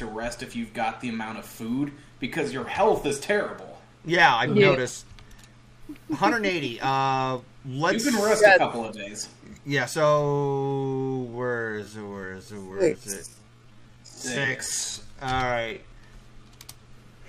to rest if you've got the amount of food because your health is terrible. Yeah, I've yeah. noticed. 180. Uh, let's. You can rest yeah. a couple of days. Yeah. So where is it? Where is it? Where is it? Six. Six. All right.